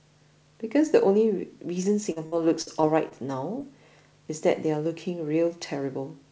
because the only ray reason Singapore looks alright now is that they are looking real terrible